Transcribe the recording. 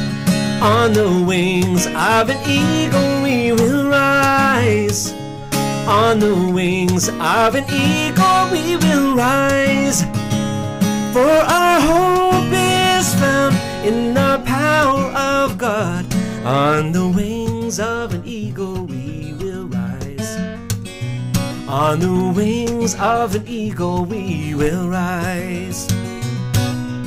On the wings of an eagle, we will rise. On the wings of an eagle, we will rise. For our hope is found in the power of God. On the wings of an eagle we will rise. On the wings of an eagle we will rise.